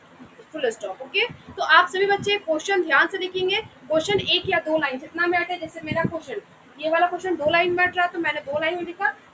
full stop okay तो आप सभी बच्चे क्वेश्चन ध्यान से लिखेंगे क्वेश्चन एक या दो लाइन जितना में अटे जैसे मेरा क्वेश्चन ये वाला क्वेश्चन दो लाइन में अट रहा तो मैंने दो लाइन में लिखा